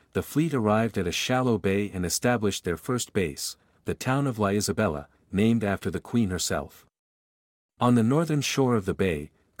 the fleet arrived at a shallow bay and established their first base, the town of La Isabela, named after the Queen herself. On the northern shore of the bay,